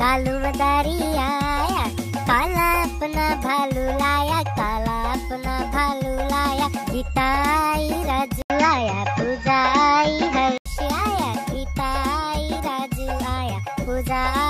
कालू मदारी आया काला अपना भालू लाया काला अपना भालू लाया गीता राजू आया पूजा आई हर्ष आया गीता बाबू आया पूजा